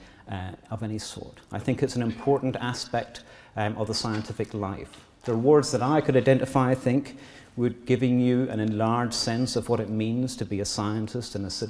uh, of any sort. I think it's an important aspect um, of the scientific life. The rewards that I could identify, I think, would giving you an enlarged sense of what it means to be a scientist and a